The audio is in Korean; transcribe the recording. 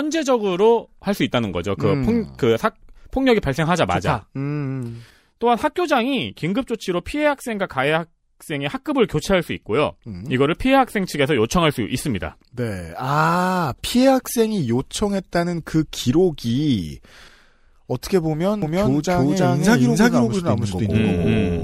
선제적으로 할 수 있다는 거죠. 그, 음. 폭, 그 사, 폭력이 발생하자마자. 음, 음. 또한 학교장이 긴급조치로 피해 학생과 가해 학 학생의 학급을 교체할 수 있고요. 음. 이거를 피해 학생 측에서 요청할 수 있습니다. 네. 아, 피해 학생이 요청했다는 그 기록이 어떻게 보면 교장의 인사 기록으로 남을 수도 있는 거고, 음.